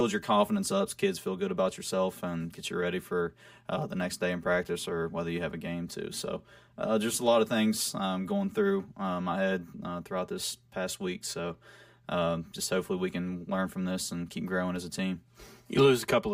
build your confidence up kids feel good about yourself and get you ready for uh, the next day in practice or whether you have a game too so uh, just a lot of things um, going through uh, my head uh, throughout this past week so uh, just hopefully we can learn from this and keep growing as a team you lose a couple